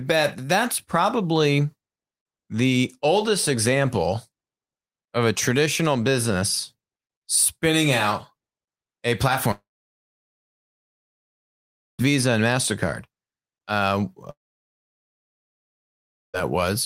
bet that's probably the oldest example of a traditional business spinning out a platform Visa and Mastercard. Uh, that was,